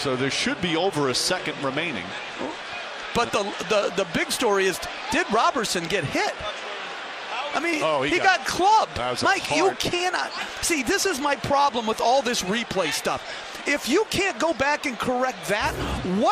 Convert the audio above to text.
So there should be over a second remaining. But the the, the big story is, did Roberson get hit? I mean, oh, he, he, got, got clubbed. Mike, you cannot. See, this is my problem with all this replay stuff. If you can't go back and correct that, what